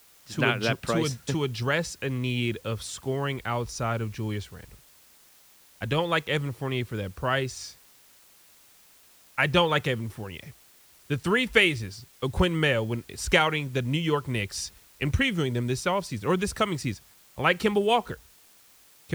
to, ad- to, ad- to address a need of scoring outside of Julius Randle. I don't like Evan Fournier for that price. I don't like Evan Fournier the three phases of Quinn Mayo when scouting the New York Knicks and previewing them this offseason or this coming season. I like Kemba Walker.